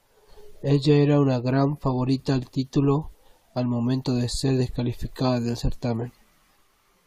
Ella era una gran favorita al título al momento de ser descalificada del certamen.